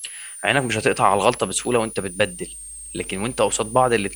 عينك مش هتقطع على الغلطه بسهوله وانت بتبدل لكن وانت قصاد بعض